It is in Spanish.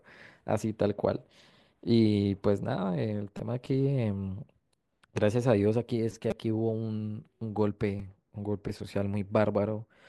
así tal cual. Y pues nada, el tema aquí, em, Gracias a Dios aquí es que aquí hubo un, un golpe, un golpe social muy bárbaro